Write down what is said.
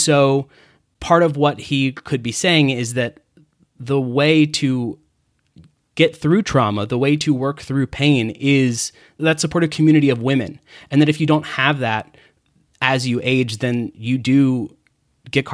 so part of what he could be saying is that the way to get through trauma, the way to work through pain is that supportive community of women. And that if you don't have that as you age, then you do get